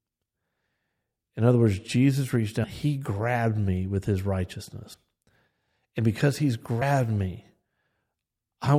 In other words, Jesus reached down he grabbed me with his righteousness. And because he's grabbed me, I